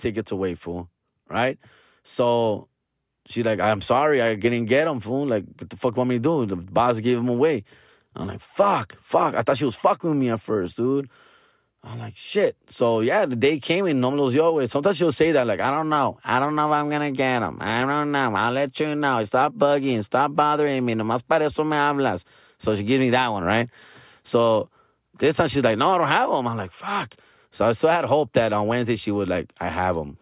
tickets away, fool. Right, so she like, I'm sorry, I didn't get them, fool. Like, what the fuck want me to do? The boss gave them away. I'm like, fuck, fuck. I thought she was fucking with me at first, dude. I'm like, shit. So yeah, the day came and nobody was yo. Sometimes she'll say that, like, I don't know. I don't know if I'm gonna get them. I don't know. I'll let you know. Stop bugging. Stop bothering me. No más para eso me hablas. So she gives me that one, right? So this time she's like, no, I don't have them. I'm like, fuck. So I still had hope that on Wednesday she would like, I have them.